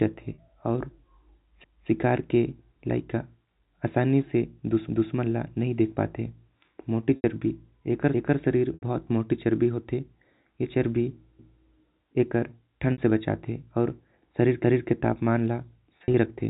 जाते। और शिकार के लाइक आसानी से दुश्मन ल नई देख पाते। मोटे चर्बी एकर शरीर बहुत मोटे चर्बी होते ए चर्बी एकर ठंड से बचाते। ओर शरीर के तापमान ल कम करते